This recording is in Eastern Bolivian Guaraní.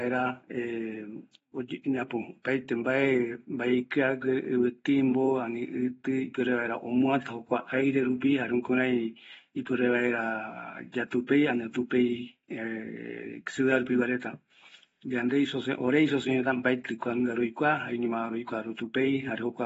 vaera e opaete mbae ikiague, ivi timbo ipuerevaera omuata jokua aire rupi, jare lukrai pɨpe yatupei, jare yaekɨ vaera ikɨa guereta, ore reta mbaetɨ kuanunga roikua ore jaeñoma rotupei